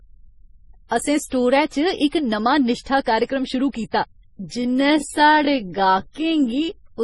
असें स्टोरै च इक नमां निश्ठा कार्यक्रम शुरू कीता जि'न्नै साढ़े गाह्कें गी